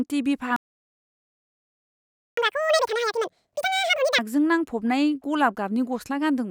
T. V. फाहामग्राखौ नायबाय थानो हायाखैमोन। बिथाङा हाब्रुनि दागजों नांफबनाय गलाब गाबनि गस्ला गानदोंमोन।